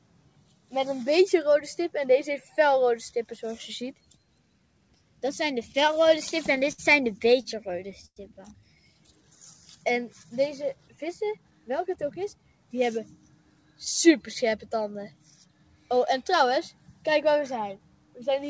met een beetje rode stippen en deze heeft felrode stippen zoals je ziet. Dat zijn de felrode stippen en dit zijn de beetje rode stippen. En deze vissen, welke het ook is, die hebben super scherpe tanden. Oh, en trouwens, kijk waar we zijn. We zijn